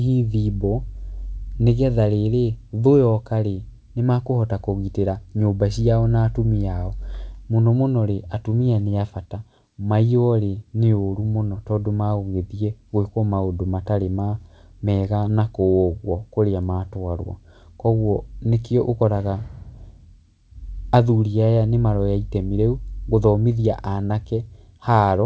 hihi thimbũ, nĩgetha rĩrĩ, thũ yoka rĩ, nĩ mekũhota kũgirĩta nyũmba ciao na atumia ao. Mũno mũno rĩ, atumia nĩ abata, maiywo rĩ nĩ ũũru mũno tondũ magũgĩthiĩ gwĩkwo maũndũ matarĩ mega na kũu ũguo kũrĩa matwarwo. Nĩkĩo ũkoraga athuri aya nĩ maroya itemi rĩu gũthomithia anake haro